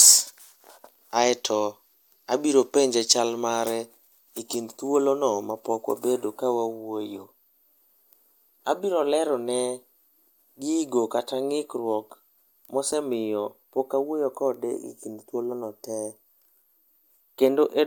Kaeto abiro penje chal mare ekind thuolono ma pok wabedo ka wawuoyo. Abiro lerone gigo kata ng'ikruok mosemiyo pok awuoyo kode ekind thuolono tee. Kendo en